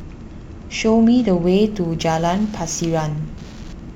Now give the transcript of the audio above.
show me the way to Jalan Pasiran